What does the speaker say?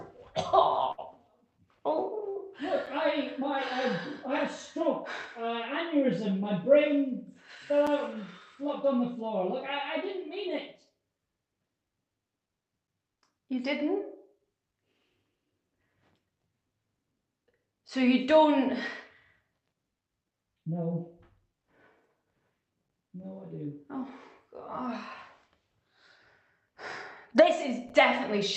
oh, Look, I, my, I, I had uh, aneurysm, my brain fell out and flopped on the floor. Look, I, I didn't mean it. You didn't? So you don't. No. No, I do. Oh, God. This is definitely